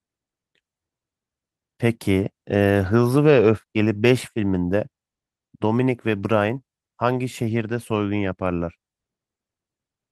Peki, e, Hızlı ve Öfkeli 5 filminde Dominic ve Brian hangi şehirde soygun yaparlar?